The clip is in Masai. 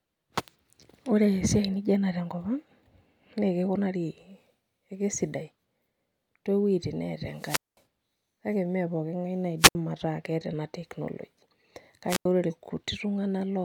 Ore esiai nijio ena tenkop ang' naa kikunari ekesidai toowueitin neeta kake mee pooki ng'ae naidim ataa keeta ena technology kake ore irkuti tung'anak